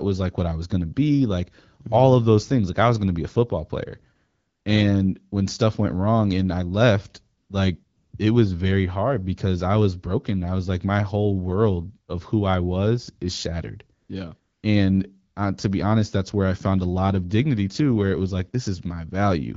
was like what I was going to be. Like mm-hmm. all of those things. Like I was going to be a football player. Yeah. And when stuff went wrong and I left, like it was very hard because I was broken. I was like my whole world of who I was is shattered. Yeah. And uh, to be honest, that's where I found a lot of dignity too, where it was like, this is my value.